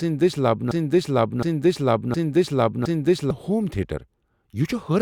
سٕنٛدۍ دٔسۍ لبنہٕ ہوم تھیٹر۔ یِہ چُھ حیرت